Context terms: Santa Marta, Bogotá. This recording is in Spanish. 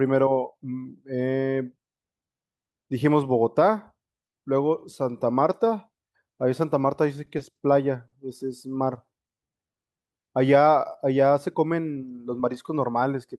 primero mm, eh, Dijimos Bogotá, luego Santa Marta. Ahí Santa Marta dice que es playa, es, es mar. Allá, allá se comen los mariscos normales, que